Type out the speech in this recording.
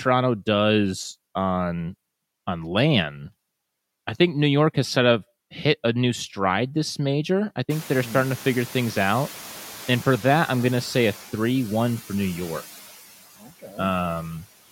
Toronto does on on land, I think New York has sort of hit a new stride this major. I think they're mm-hmm. starting to figure things out, and for that, I'm gonna say a three-one for New York. Okay. Um,